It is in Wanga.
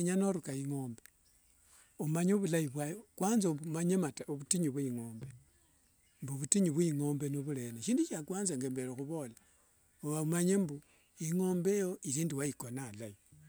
norukaa ingombe omanye vulai vyayo kwanza omanye vutinyu vya ingombe. Mbu vutinyu vya ingombe n vuniena. Shindu shia kwanza nga mbere khuvola omanye mbu ingombe eyo ilinende waikona alai.